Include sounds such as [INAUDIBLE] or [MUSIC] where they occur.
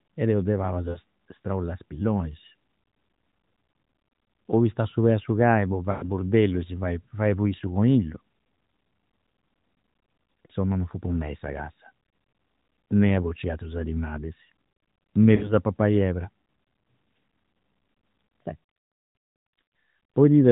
E deu de palas straullà is pillonis, poi pistà su pei a su cani po fai burdellu e si fai [HESITATION] fai fui su conillu [HESITATION] e insomma non fut po mei sa cassa, nè a bocciri aterus animalis, mellus a papai erba. [NOISE] Po is dis de